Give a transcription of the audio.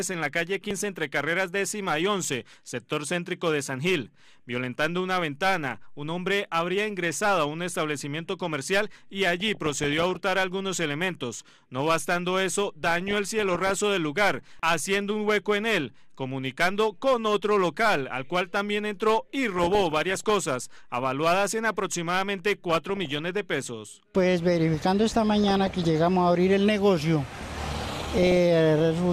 en la calle 15 entre carreras décima y 11, sector céntrico de San Gil. Violentando una ventana, un hombre habría ingresado a un establecimiento comercial y allí procedió a hurtar algunos elementos. No bastando eso, dañó el cielo raso del lugar, haciendo un hueco en él comunicando con otro local, al cual también entró y robó varias cosas, avaluadas en aproximadamente 4 millones de pesos. Pues verificando esta mañana que llegamos a abrir el negocio, eh, resulta